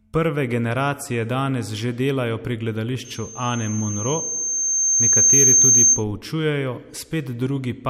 Prve generacije danes že delajo pri Gledališču Ane Monro, nekateri tudi poučujejo, spet drugi